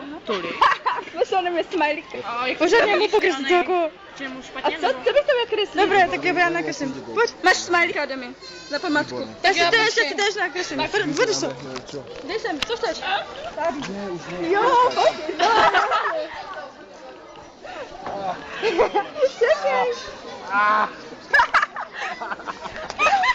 Tolik. Pošleme mi smajlíka. Jako Požádně mu pokreslit tu ruku. A co, co by to vykreslil? Dobré, tak já nakreslím. Pojď, máš smajlíka, Demi. Na památku. Já si to ještě prostě- ty dáš nakreslím. Pojď, co? Eh, Dej sem, co chceš? Tady. Jo, pojď. Čekaj.